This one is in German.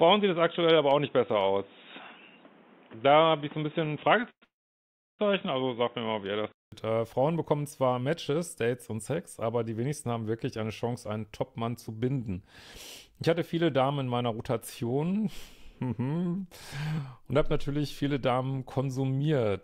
Frauen sieht es aktuell aber auch nicht besser aus. Da habe ich so ein bisschen ein Fragezeichen, also sagt mir mal, wie ihr das seht. Äh, Frauen bekommen zwar Matches, Dates und Sex, aber die wenigsten haben wirklich eine Chance, einen Top-Mann zu binden. Ich hatte viele Damen in meiner Rotation, Mhm. und habe natürlich viele Damen konsumiert.